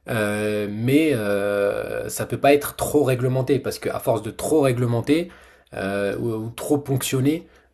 euh, mais euh, ça ne peut pas être trop réglementé, parce qu'à force de trop réglementer euh, ou, ou trop ponctionner,